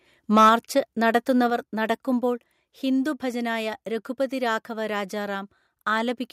March നടത്തുന്നവർ നടക്കുമ്പോൾ ഹിന്ദു ഭജനായ രഘുപതി രാഘവ രാജറാം